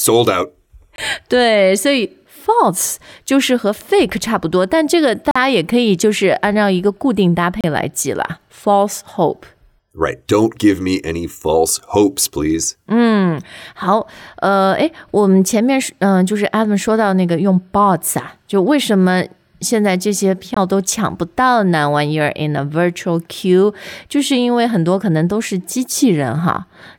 Sold out. 对，所以 false 就是和 fake 差不多，但这个大家也可以就是按照一个固定搭配来记啦。False hope。Right, don't give me any false hopes, please. 嗯，好，呃，哎，我们前面是，嗯、呃，就是 Adam 说到那个用 bots 啊，就为什么现在这些票都抢不到呢？When you're in a virtual queue，就是因为很多可能都是机器人哈，